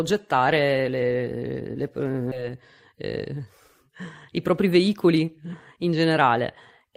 progettare le, le, eh, proprie, eh, i propri veicoli in generale.